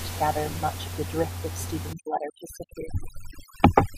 to gather much of the drift of Stephen's letter to Cyprian.